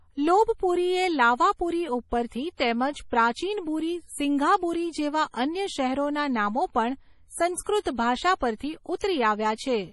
Lopburi એ Lavapuri ઉપરથી તેમજ પ્રાચીનબુરી સીંઘાબુરી જેવા અન્ય શહેરોના નામો પણ સંસ્કૃત ભાષા પરથી ઉતરી આવ્યા છે.